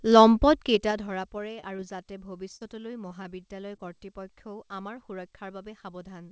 লম্পট কেইটা ধৰা পৰে আৰু যাতে ভৱিষ্যতলৈ মহাবিদ্যালয় কৰ্তৃপক্ষও আমাৰ সুৰক্ষাৰ বাবে সাৱধান